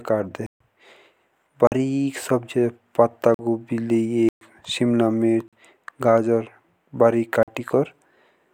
बारीक सब्जी पाता गोबी ला एक सिमला मिर्च गाजर बारीक कतिकर